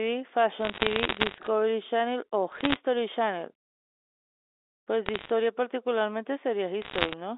Fashion TV, Discovery Channel o History Channel? Pues de historia particularmente sería History, ¿no?